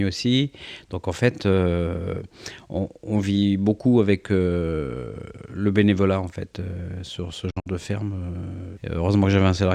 aussi. Donc en fait, euh, on, vit beaucoup avec euh, le bénévolat en fait euh, sur ce genre de ferme. heureusement que j'avais un salarié